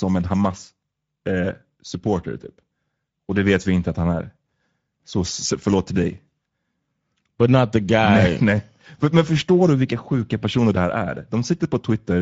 som en Hamas-supporter eh, typ. Och det vet vi inte att han är. Så förlåt till dig. But not the guy. Nej, nej. Men förstår du vilka sjuka personer det här är? De sitter på Twitter